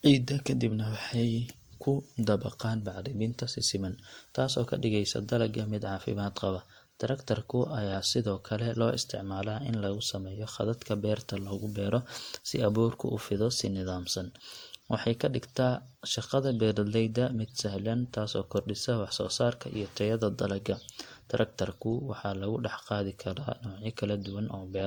ciidda, kadibna waxay ku dabaqaan bacriminta si siman, taasoo ka dhigaysa dalagga mid caafimaad qaba. Traktoorka ayaa sidoo kale loo isticmaalaa in lagu sameeyo khadadka beerta lagu beero si abuurku u fido si nidaamsan. Waxay ka dhigtaa shaqada beeralayda mid sahlan, taasoo kordhisa wax soo saarka iyo tayada dalagga. Traktoorka waxaa lagu dhex qaadi karaa noocyo kala duwan oo